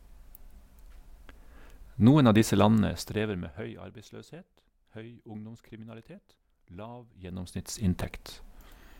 Noen av disse landene strever med høy arbeidsløshet, høy ungdomskriminalitet, lav gjennomsnittsinntekt.